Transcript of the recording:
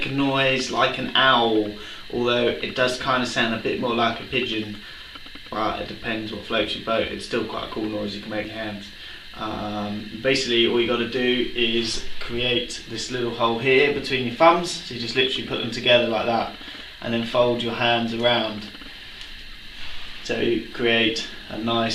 a noise like an owl, although it does kind of sound a bit more like a pigeon, but it depends what floats your boat, it's still quite a cool noise you can make with your hands. Um, basically all you got to do is create this little hole here between your thumbs, so you just literally put them together like that, and then fold your hands around so you create a nice